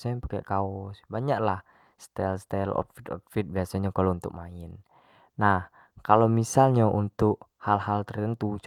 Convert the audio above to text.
nyo pake kaos, banyak lah stel- stel otfit- outfit biaso nyo untuk main, nah kalau misal nyo untuk hal-hal tertentu,